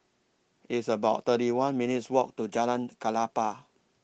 It's about thirty one minutes' Walk to Jalan Klapa